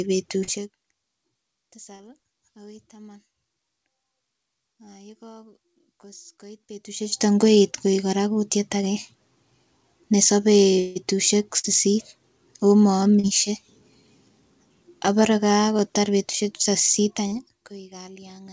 betushek tisab akoi taman ak yekokoit betushek chuton koet Koraa koik kutyet age nesobe betushek sisit omoomishe obore kakotar betushek chuton sisit tach nyi koik kaliangat.